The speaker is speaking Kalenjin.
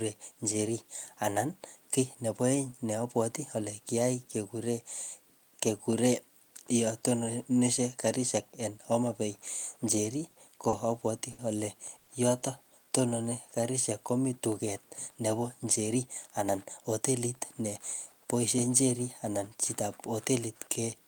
Njeri anan kiy nebo aeng ne abwoti ale kiyai kekure, kekure yo tononishe karishek en Homabay Njeri ko abwoti ale yotok tonone karishek komii duket nebo Njeri anan hotelit ne boisie Njeri anan chitop hotelit